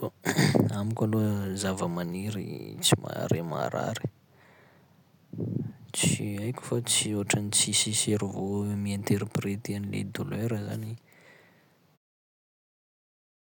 aloha amiko aloha zava-maniry tsy mahare marary, tsy haiko fa tsy- ohatrany tsisy cerveau mi-interpréter an'le douleur zany i.